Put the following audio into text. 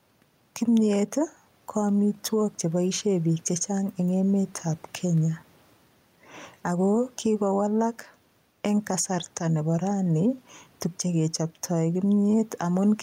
kimyet ko omitwok cheboishe biik chechang' eng' emetab Kenya ako kikowalak eng' kasarta nebo raini tukche kechoptoi kimiyet amun